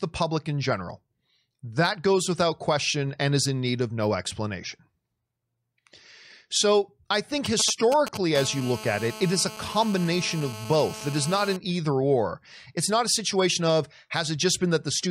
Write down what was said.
the public in general. That goes without question and is in need of no explanation. So I think historically, as you look at it, it is a combination of both. It is not an either or. It's not a situation of has it just been that the